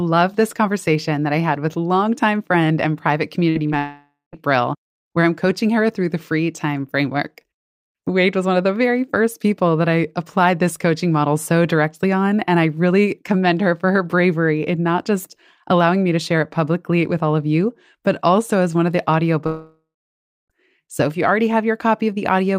love this conversation that I had with longtime friend and private community Brill, where I'm coaching her through the free time framework. Wade was one of the very first people that I applied this coaching model so directly on. And I really commend her for her bravery in not just allowing me to share it publicly with all of you, but also as one of the audiobook So if you already have your copy of the